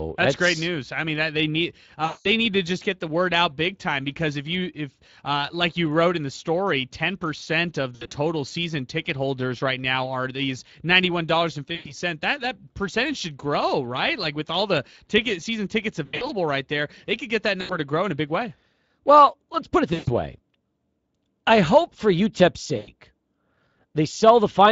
that's, that's, great news. I mean, that they need uh, they need to just get the word out big time because if you if uh, like you wrote in the story, ten percent of the total season ticket holders right now are these ninety one dollars and fifty cent. That that percentage should grow, right? Like with all the ticket season tickets available right there, they could get that to grow in a big way. Well, let's put it way: I hope for UTEP's sake, they sell the final